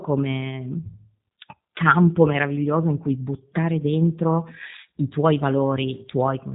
come campo meraviglioso in cui buttare dentro i tuoi valori, tuoi come